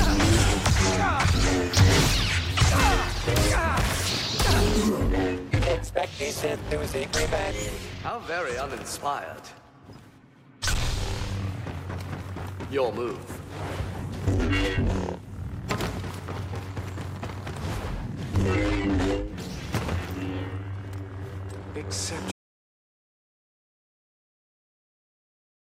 Expect revenge. How very uninspired. Your move. Accept